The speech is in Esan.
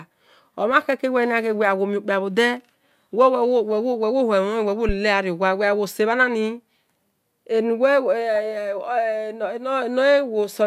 omhankhere wel ghe wel gha wo mio kpia bho de wel wo hue mholen wel wol lele gha rio wa wel gha wo se bhanani enuwe enoghiwo